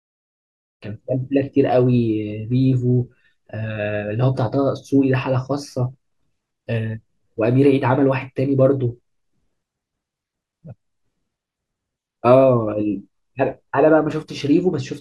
يعني شوف كان في امثله كتير قوي ريفو آه، اللي هو بتاع طه دسوقي ده حاله خاصه آه، وامير عيد عمل واحد تاني برضه اه ال- انا أنا بقى ما شفتش ريفو بس شفت